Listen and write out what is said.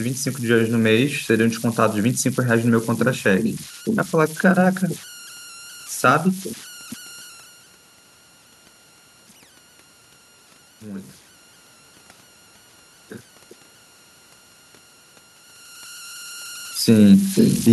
25 dias no mês, seriam descontados 25 reais no meu contra-cheque. Vai falar, caraca, sabe? Muito. Sim. E